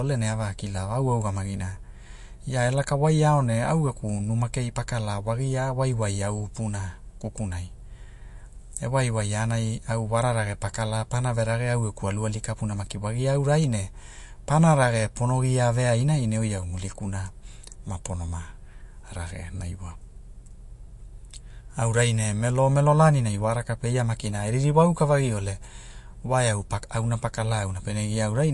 ole ne a vakila o au a ugamagina ia e laka wai ao ne au gaku numa kei pa kala wagia waiwai auupuna, kukunai, a waiwai aanai, au wararage pa kala panave rage au geku aluali kapuna maki wagia aurai ne, pana rage pono gia veaina ne oi au muli kuna mapono ma, rage naiwao, aurai ne melomelo laninai wa raka pe ia maikin e ririwa aukavagi ole, wa e au pa- auna pa kala auna pene gia aurai